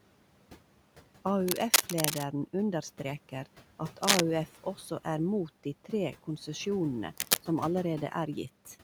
AUF-lederen understreker at AUF også er mot de tre konsesjonene som allerede er gitt.